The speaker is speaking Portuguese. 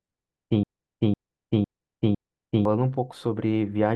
Sim, falando um pouco sobre viagem